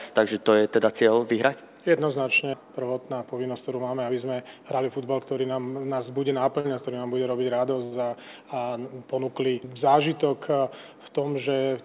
takže to je teda cieľ vyhrať. Jednoznačne prvotná povinnosť, ktorú máme, aby sme hrali futbal, ktorý nám, nás bude náplňať, ktorý nám bude robiť radosť a, a ponúkli zážitok e, v tom, že